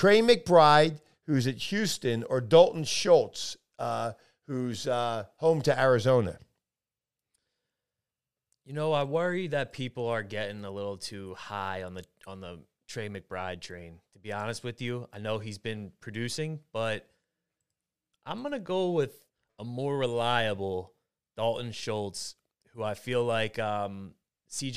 Trey McBride, who's at Houston, or Dalton Schultz, uh, who's uh, home to Arizona. You know, I worry that people are getting a little too high on the on the Trey McBride train. To be honest with you, I know he's been producing, but I'm gonna go with a more reliable Dalton Schultz who I feel like um, CJ